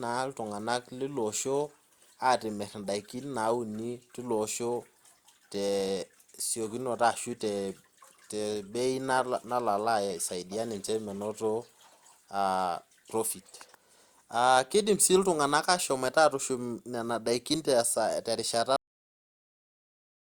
atim ndakin nauni tilo osho tesiokinoto ashu tebei nalo aisaidia ninch petum profit kidim si ashomoita atushum enkata